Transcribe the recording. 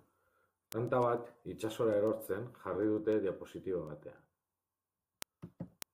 Tanta bat itsasora erortzen jarri dute diapositiba batean.